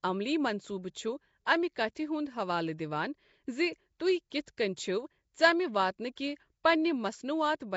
عملی منٛصوٗبہٕ چھ امہ کتھ ہنٛد حوالہٕ دِوان زِ تہۍ کِتھ کٔنۍ چھو ژمہِ واتنٕکۍ پَنٕنۍ مصنوعات